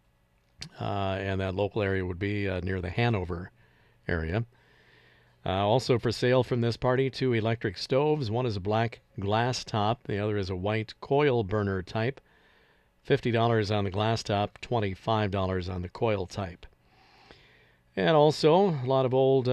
Uh, and that local area would be uh, near the Hanover area. Uh, also for sale from this party, two electric stoves. One is a black glass top, the other is a white coil burner type. $50 on the glass top, $25 on the coil type. And also, a lot of old